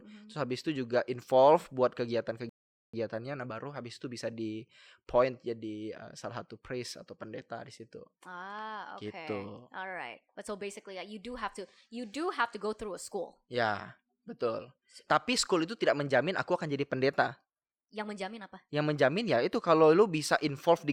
hmm. terus habis itu juga involve buat kegiatan-kegiatannya nah baru habis itu bisa di point jadi uh, salah satu priest atau pendeta di situ ah oke okay. gitu alright so basically you do have to you do have to go through a school Ya, betul. Tapi school itu tidak menjamin aku akan jadi pendeta. Yang menjamin apa? Yang menjamin ya itu kalau lu bisa involve di